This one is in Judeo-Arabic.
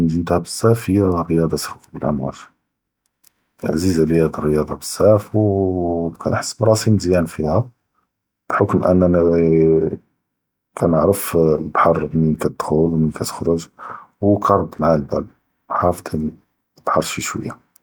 ג’ידדה ביזאף היא ריאاضة ריקוב אלאמواج, עזיזה עליא חאד אלריאاضة ביזאף וכנחס בראסי מיזיאן פיהא, בהכום אנא קאנעארף אלבהר מןין כיתכדל, ומןין כתחז’ר וכנרד מעהא אלבאל, עראפט שוייא שוייא,